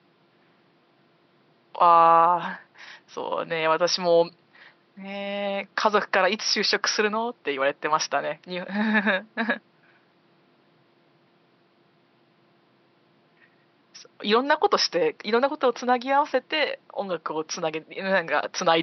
ああ、そうね。私も、ねー、家族からいつ就職するのって言われてましたね。に そういろんなことして、いろんなことをつなぎ合わせて、音楽をつなげ、なんか、つない